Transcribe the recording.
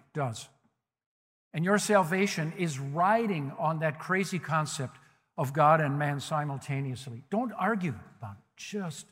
does. And your salvation is riding on that crazy concept of God and man simultaneously. Don't argue about it, just